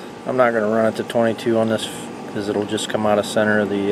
I'm not going to run it to 22 on this because it'll just come out of center of the